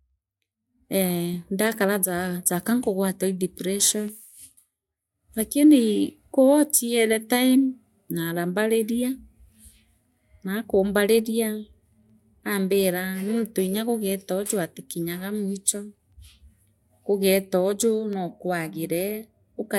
ee ndakaraa ja jaka nkugwatwa iii depression lakini kwiwa ochiere time naarambariria naakumbarina aambira munthi ja gujeeta uji atikinyaga mwichop gugeetoji huukwagire